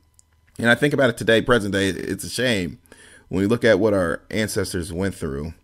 And I think about it today, present day, it's a shame when we look at what our ancestors went through